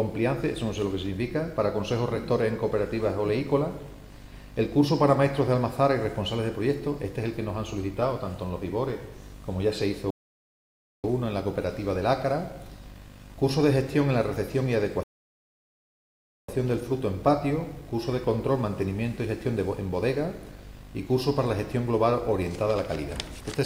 compliance, eso no sé lo que significa, para consejos rectores en cooperativas oleícolas, el curso para maestros de almazara y responsables de proyectos, este es el que nos han solicitado tanto en los vivores como ya se hizo uno en la cooperativa de Lácara, curso de gestión en la recepción y adecuación del fruto en patio, curso de control, mantenimiento y gestión de, en bodega y curso para la gestión global orientada a la calidad. Este